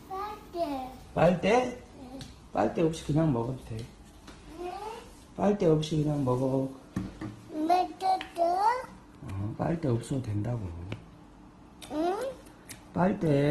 빨대 빨대 없이 그냥 먹어도 돼 빨대 없이 그냥 먹어 어, 빨대 없어도 된다고 빨대